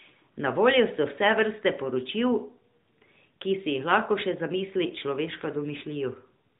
Na voljo so vse vrste poročil, ki si jih lahko še zamisli človeška domišljijo.